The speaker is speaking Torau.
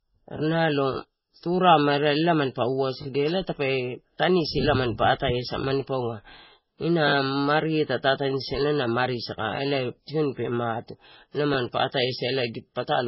Are nalo turamarelaman pa wasadia ela tape tanisi manpa atae asa, mani paua. Ena mari eh ta tatanisisa-la, na mari saka. Ele tioni pe mate. Ela manpa atae asa, ela patalo